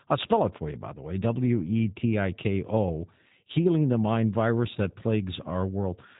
I'll spell it for you, by the way W E T I K O, Healing the Mind Virus That Plagues Our World.